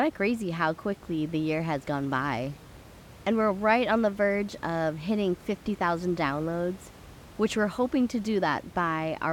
of crazy how quickly the year has gone by. And we're right on the verge of hitting 50,000 downloads, which we're hoping to do that by our